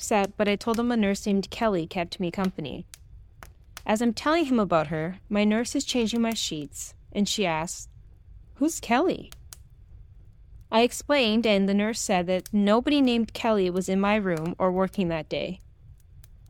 upset, but I told him a nurse named Kelly kept me company. As I'm telling him about her, my nurse is changing my sheets and she asks, Who's Kelly? I explained, and the nurse said that nobody named Kelly was in my room or working that day.